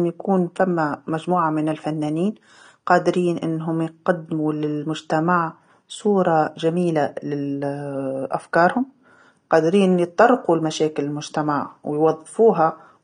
يكون ثما مجموعه من الفنانين قادرين أنهم يقدمو للمجتمع صوره جميله لل-أفكارهم، قادرين يطرقو لمشاكل المجتمع ويوظفوها